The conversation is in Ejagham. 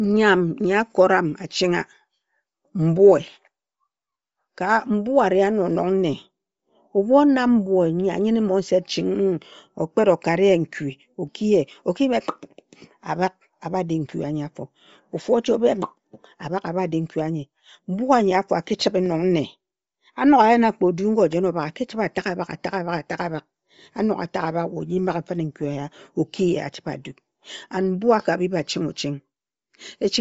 Nyam nyi akoram achingha, mbue. Ka mbue ari ano nong nne. Obhu o nam mbue nyi anyine mo nset ching, okpet o kare ye nkui oki ye, oki yim ye nkp kp kp kp abhak abha di nkui anyi a fo. Ofu oche oyim ye mkp kp kp a bhak a bhadi nkui anyi. Mbue anyi afo a ki chibhe nong ne. A nog a en wa kpe odu ngo ojena obhak a ki chibhe a taga abhak, ataga abhak, ataga abhak, anog ataga abhak we oji mghe fine nkui eya oki ye achibhe a dig. And mbue a ka bhib a ching o ching, e chinghi